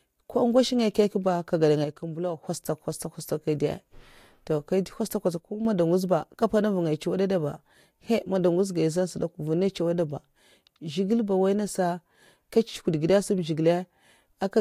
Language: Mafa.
Nko ngwash kyèkyè ba nga gadangai nga mbilau v ngaya nhwustak nhwustak kè dèi ko madwangwaz ba aka mpèna nvu ngaya tsuwadada'a haii madwamgwoz masli nas dè kw' mvuna nènga mpèna ntsuwadada'a zhigilè a woy nasa nga chwukdugèd a sam zhigilè nkè